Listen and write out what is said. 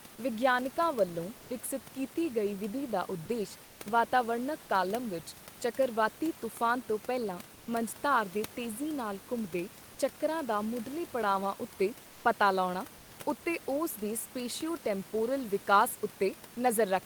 ਵਿਗਿਆਨਕਾਂ ਵੱਲੋਂ ਵਿਕਸਤ ਕੀਤੀ ਗਈ ਵਿਧੀ ਦਾ ਉਦੇਸ਼ ਵਾਤਾਵਰਣਕ ਕਾਲਮ ਵਿੱਚ ਚੱਕਰਵਾਤੀ ਤੂਫ਼ਾਨ ਤੋਂ ਪਹਿਲਾਂ ਮੰਝਧਾਰ ਦੇ ਤੇਜ਼ੀ ਨਾਲ ਘੁੰਮਦੇ ਝੱਕਰਾਂ ਦਾ ਮੁੱਢਲੇ ਪੜਾਵਾਂ ਉੱਤੇ ਪਤਾ ਲਾਉਣਾ ਉੱਤੇ ਉਸ ਦੇ ਸਪੇਸ਼ੀਓ ਟੈਂਪੋਰਲ ਵਿਕਾਸ ਉੱਤੇ ਨਜ਼ਰ